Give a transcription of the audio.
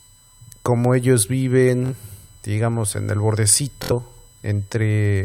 como ellos viven, digamos, en el bordecito entre